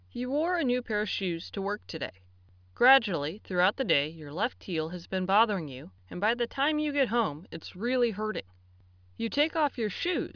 You wore a new pair of shoes to work today. Gradually, throughout the day, your left heel has been bothering you, and by the time you get home, it's really hurting. You take off your shoes